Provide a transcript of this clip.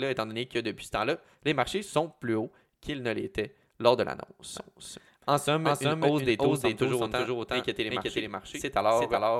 étant donné que depuis ce temps-là, les marchés sont plus hauts qu'ils ne l'étaient lors de l'annonce. En somme, une hausse des taux semble toujours autant inquiéter les marchés. C'est alors